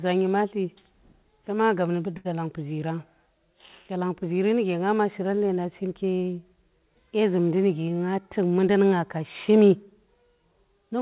nyimatli chema gap nu mbu dalang pujiran pujiri nuge ngama shiran lenda chinka, dye zum ndi nuge nga tuk mundan nga ka shimi nu